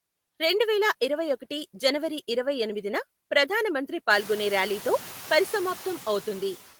రెండువేల ఇరవై ఒకటి జనవరి ఇరవై ఎనిమిదిన ప్రధాన మంత్రి పాల్గొనే ర్యాలీతో పరిసమాప్తం అవుతుంది.